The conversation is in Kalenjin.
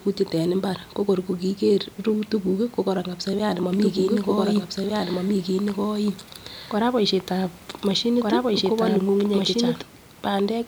loploputyet en imbar ko kor kiiker rurutik kuk kii kokoron kabisa yani momii kii nekoim. Koraa boishetab moshinit tii kobolu ngungunyek chechang, pandek